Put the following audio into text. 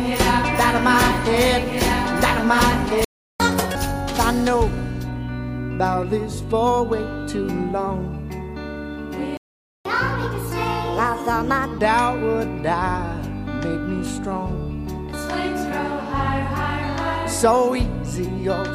out of my head. Out of my head. I know about this for way too long. We all make mistakes. I thought my doubt would die, make me strong. As flames grow higher, higher, higher. So easy, oh,